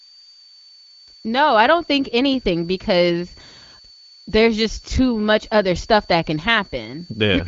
No, I don't think anything because there's just too much other stuff that can happen. Yeah.